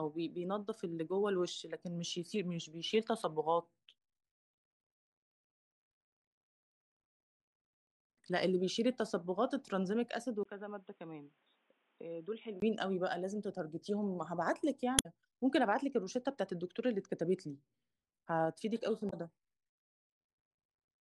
او بي- بينظف اللي جوه الوش لكن مش يصير مش بيشيل تصبغات لا اللي بيشيل التصبغات الترانزيميك اسيد وكذا مادة كمان آه، دول حلوين قوي بقى لازم تتارجتيهم هبعت لك يعني آه، ممكن ابعت لك الروشته بتاعت الدكتور اللي اتكتبت لي هتفيدك قوي في ده